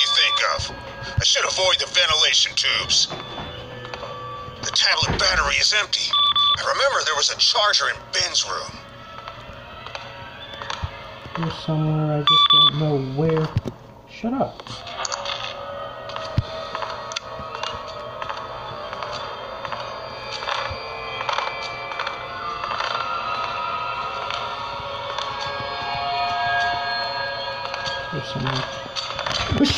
you think of? I should avoid the ventilation tubes. The tablet battery is empty. I remember there was a charger in Ben's room. There's somewhere I just don't know where. Shut up. There's someone. Oh